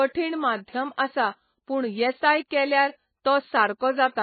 कठिण माध्यम आसा, पूण येसाय केल्यार तो सारको जाता.